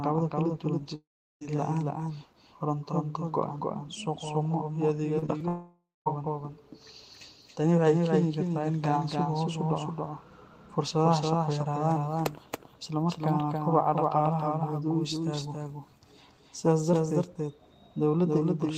caqabado kala duwan gaadiid la’aan, koronto go’go’an, suuq xumo, iyo adeegyo dhaqaale kooban. Tani waxay keeni kartaa in ganacsigu hoos u dhaco, fursadaha shaqo yaraadaan, isla markaana kobaca dhaqaalaha guud uu istaago. Sidaas darteed, dowladda iyo